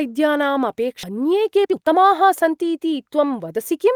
अस्थिवैद्यानाम् अपेक्षया अन्ये केपि उत्तमाः सन्ति इति त्वं वदसि किम्?